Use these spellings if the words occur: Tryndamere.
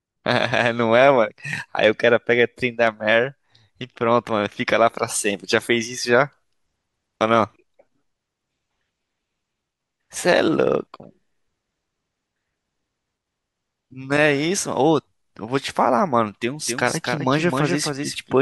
Não é, mano? Aí o cara pega Tryndamere e pronto, mano, fica lá pra sempre. Já fez isso já? Ou não? Você é louco. Não é isso, mano? Ô, eu vou te falar, mano, tem uns caras que manja fazer split push